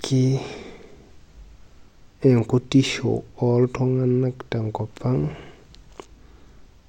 enkutisho oltung'anak tenkop ang',metum